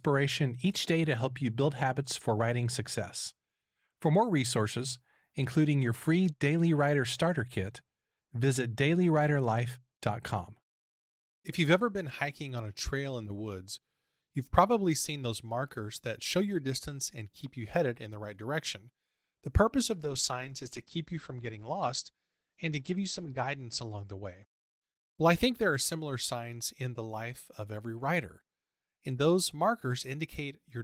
inspiration each day to help you build habits for writing success. For more resources, including your free Daily Writer Starter Kit, visit dailywriterlife.com. If you've ever been hiking on a trail in the woods, you've probably seen those markers that show your distance and keep you headed in the right direction. The purpose of those signs is to keep you from getting lost and to give you some guidance along the way. Well, I think there are similar signs in the life of every writer. And those markers indicate your